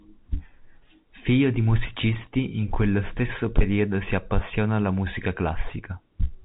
Figlio di musicisti, in quello stesso periodo si appassiona alla musica classica.